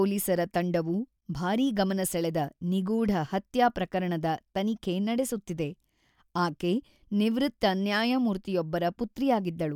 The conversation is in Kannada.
ಪೊಲೀಸರ ತಂಡವು ಭಾರೀ ಗಮನ ಸೆಳೆದ ನಿಗೂಢ ಹತ್ಯಾ ಪ್ರಕರಣದ ತನಿಖೆ ನಡೆಸುತ್ತಿದೆ, ಆಕೆ ನಿವೃತ್ತ ನ್ಯಾಯಮೂರ್ತಿಯೊಬ್ಬರ ಪುತ್ರಿಯಾಗಿದ್ದಳು.